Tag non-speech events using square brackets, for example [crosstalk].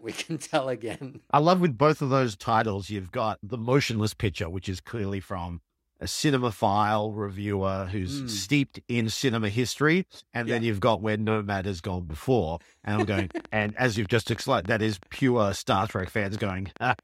we can [laughs] tell again? I love with both of those titles, you've got The Motionless Picture, which is clearly from a cinemaphile reviewer who's mm. steeped in cinema history. And yeah. then you've got Where Nomad Has Gone Before. And I'm going, [laughs] and as you've just explained, that is pure Star Trek fans going, ah,